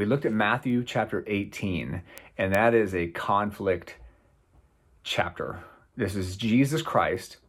looked at Matthew chapter 18, and that is a conflict chapter. This is Jesus Christ